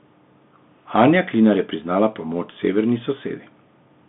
Anja Klinar je priznala premoč severni sosedi.